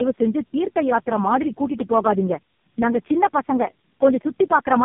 செஞ்சு தீர்த்த யாத்திரை மாதிரி கூட்டிட்டுப் போகாதீங்க. நாங்க சின்ன பசங்க, கொஞ்சம் சுத்திப் பாக்கிற